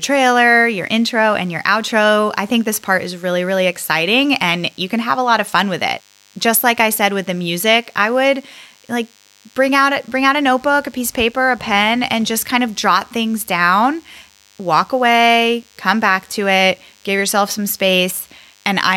trailer, your intro, and your outro. I think this part is really, really exciting and you can have a lot of fun with it. Just like I said with the music, I would like bring out a, bring out a notebook, a piece of paper, a pen and just kind of jot things down, walk away, come back to it, give yourself some space, and I